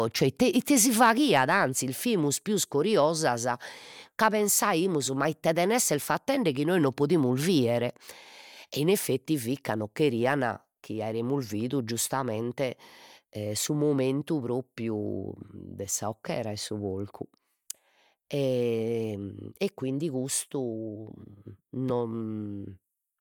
cioè ite ite si faghiat, anzi fimus pius curiosas ca pensaimus ma ite den esser fattende chi nois non podimus bider, e in effetti fit ca no cherian chi aeremus bidu giustamente su momentu propriu de sa 'occhera 'e su polcu e e quindi custu no non